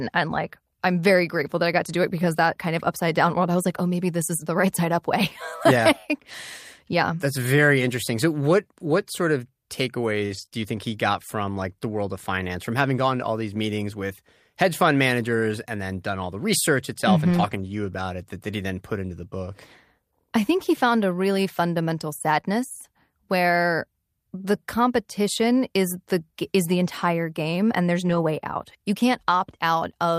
and like I'm very grateful that I got to do it because that kind of upside down world, I was like, oh, maybe this is the right side up way. yeah, yeah, that's very interesting. So what what sort of takeaways do you think he got from like the world of finance from having gone to all these meetings with hedge fund managers and then done all the research itself mm-hmm. and talking to you about it that, that he then put into the book? I think he found a really fundamental sadness where the competition is the is the entire game and there's no way out. You can't opt out